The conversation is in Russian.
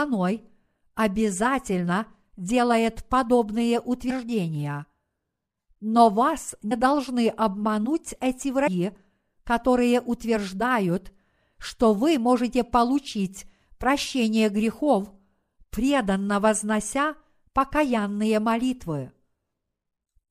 сатаной, обязательно делает подобные утверждения – но вас не должны обмануть эти враги, которые утверждают, что вы можете получить прощение грехов, преданно вознося покаянные молитвы.